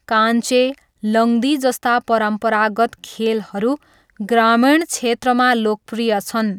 काञ्चे, लङ्दी जस्ता परम्परागत खेलहरू ग्रामीण क्षेत्रमा लोकप्रिय छन्।